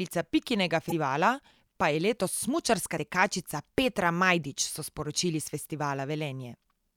Pikinega festivala pa je letos smučarska tekačica Petra Majdič, so sporočili s Festivala Velenje.